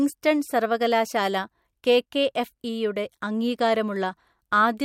Kingston സർവകലാശാല കെകെഎഫ്ഇയുടെ അംഗീകാരമുള്ള